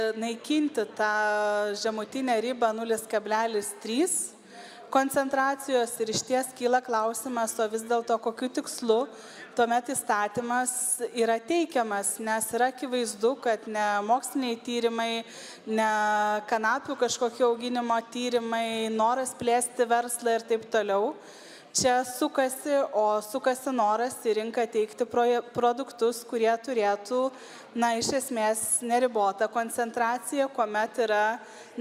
naikinti tą žemutinę ribą 0,3 koncentracijos ir iš ties kyla klausimas, o vis dėlto kokiu tikslu tuomet įstatymas yra teikiamas, nes yra akivaizdu, kad ne moksliniai tyrimai, ne kanapių kažkokie auginimo tyrimai, noras plėsti verslą ir taip toliau čia sukasi, o sukasi noras į rinką teikti produktus, kurie turėtų, na, iš esmės neribotą koncentraciją, kuomet yra